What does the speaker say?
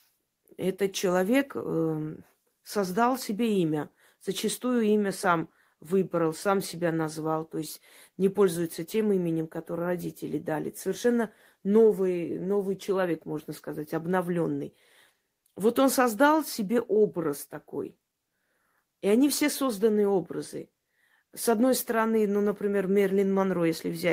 этот человек э, создал себе имя. Зачастую имя сам выбрал, сам себя назвал, то есть не пользуется тем именем, которое родители дали. Совершенно новый, новый человек, можно сказать, обновленный. Вот он создал себе образ такой – и они все созданные образы. С одной стороны, ну, например, Мерлин Монро, если взять,